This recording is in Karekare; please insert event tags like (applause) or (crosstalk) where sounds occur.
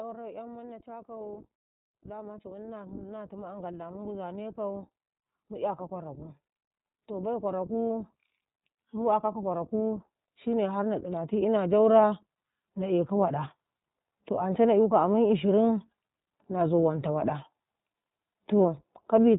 "yan na cakau domacin (hesitation) Ngalda mu nguzanekau mu "yakai kwaraku to bai kwaraku, mu sai asku na eka waɗa. To ance na"yuka amm (unintelligible) na zu wanta waɗa to ka